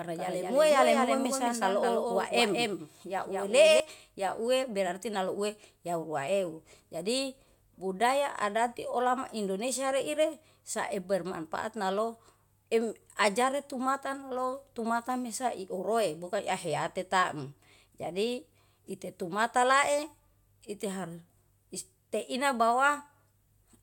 karena yelemue-yalemue mesa naloo waem, yauwe lee yauwe berarti naloue yau waeu. Jadi budaya adati olama indonesia reire saibermanpaat nalo em ajare tumata nalou tumata mesa ioroi bukan iaheyate taem. Jadi ite tumata lae ite haru isteina bawa